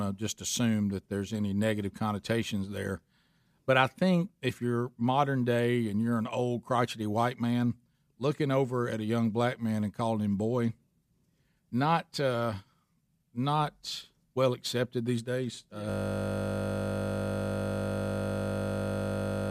to just assume that there's any negative connotations there. But I think if you're modern day and you're an old crotchety white man looking over at a young black man and calling him boy, not uh, not well accepted these days. Uh,